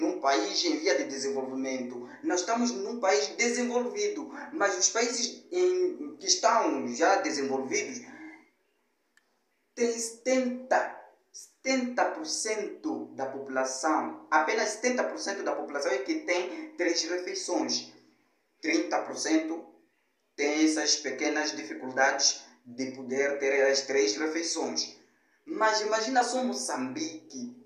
num país em via de desenvolvimento. Nós estamos num país desenvolvido, mas os países em, que estão já desenvolvidos têm 70, 70% da população, apenas 70% da população é que tem três refeições. 30% tem essas pequenas dificuldades de poder ter as três refeições. Mas imagina só Moçambique.